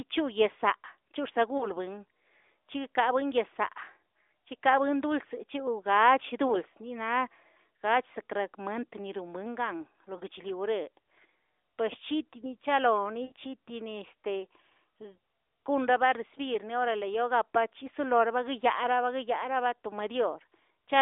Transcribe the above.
Chichuꞌyesk chursagolbuen, chikabuenyesaa chikabuen dulce chuu achduls aa chikasmatrek rubuengan guchiliureꞌ, pershitinichaꞌa yonichitinis konda barecibirneꞌ orale yogapachis lorgabiyagaꞌa yara to medior chalo